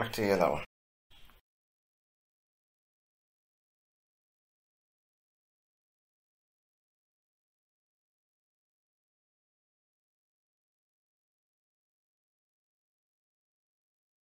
back to you that one.